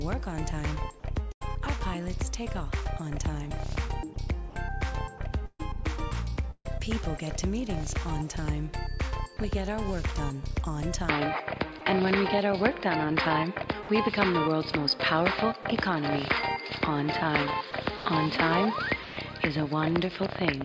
work on time, our pilots take off on time people get to meetings on time. We get our work done on time. And when we get our work done on time, we become the world's most powerful economy. On time. On time is a wonderful thing.